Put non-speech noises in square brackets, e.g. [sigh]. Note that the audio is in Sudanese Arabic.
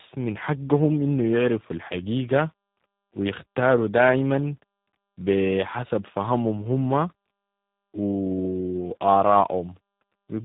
من حقهم أنو يعرفوا الحقيقة و يختاروا دائماً بحسب فهمهم هم و [hesitation] آراءهم و